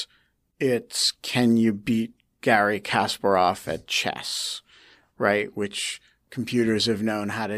it's can you beat Garry Kasparov at chess, right? Which computers have known how to